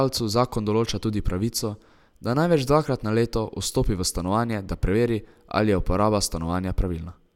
zakon določa tudi pravico, da največ dvakrat na leto vstopi v stanovanje, da preveri, ali je uporaba stanovanja pravilna.